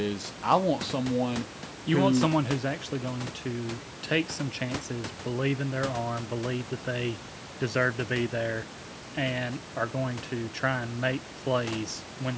I want someone you who, want someone who's actually going to take some chances, believe in their arm, believe that they deserve to be there, and are going to try and make plays when